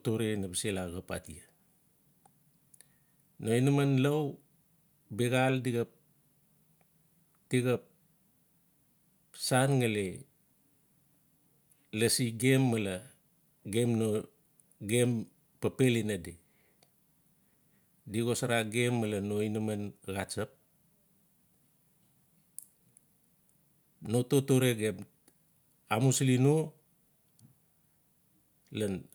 Totore na ba se la xap atia. No inaman iau biaxaal di xap-di xap sang ngali lasi gem malen gem no. gem papel ina di. Di xosara gem male no inaman xatsap. No totore gem amusili no ian